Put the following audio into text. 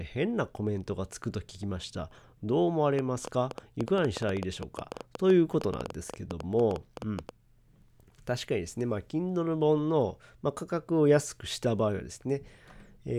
変なコメントがつくと聞きました。どう思われますかいくらにしたらいいでしょうかということなんですけども、うん。確かにですね、まあ、Kindle 本の、まあ、価格を安くした場合はですね、